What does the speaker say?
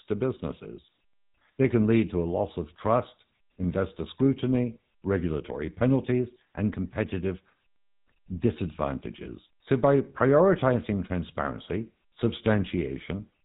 to businesses. They can lead to a loss of trust, investor scrutiny, regulatory penalties, and competitive disadvantages. So, by prioritizing transparency, substantiation,